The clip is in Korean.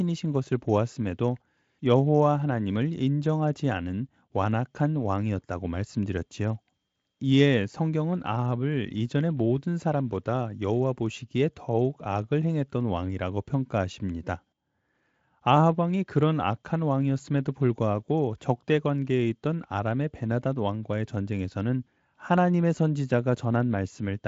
신이신 것을 보았음에도 여호와 하나님을 인정하지 않은 완악한 왕이었다고 말씀드렸지요. 이에 성경은 아합을 이전의 모든 사람보다 여호와 보시기에 더욱 악을 행했던 왕이라고 평가하십니다. 아합 왕이 그런 악한 왕이었음에도 불구하고 적대 관계에 있던 아람의 베나닷 왕과의 전쟁에서는 하나님의 선지자가 전한 말씀을